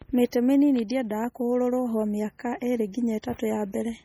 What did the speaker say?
Mĩtĩ mĩnini ndĩendaga kũhũrũrwo hw miaka ĩrĩ nginya ĩtatu ya mbere.